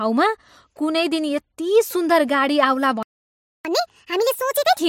ठाउँमा कुनै दिन यति सुन्दर गाडी आउला भन्ने हामीले सोचेकै